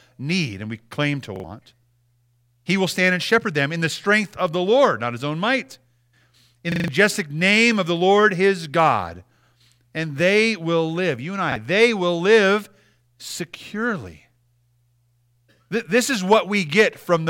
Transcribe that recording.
need and we claim to want. He will stand and shepherd them in the strength of the Lord, not his own might, in the majestic name of the Lord his God. And they will live, you and I, they will live securely. this is what we get from the